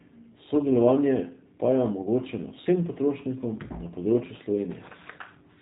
Sodelovanje pa je omogočeno vsem potrošnikom na področju Slovenije.